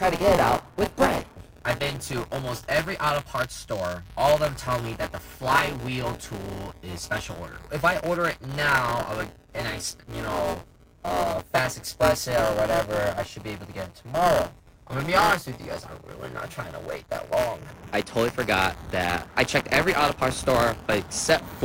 to get it out with bread. I've been to almost every auto parts store. All of them tell me that the flywheel tool is special order. If I order it now, I would, and I, you know, uh, fast express it or whatever, I should be able to get it tomorrow. I'm gonna be honest with you guys, I'm really not trying to wait that long. I totally forgot that I checked every auto parts store but except